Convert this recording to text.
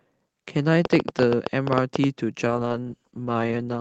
can I take the M R T to Jalan Mayaanam